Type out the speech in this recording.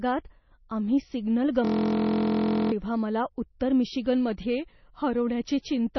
भागात आम्ही सिग्नल तेव्हा मला उत्तर मिशिगनमध्ये हरवण्याची चिंता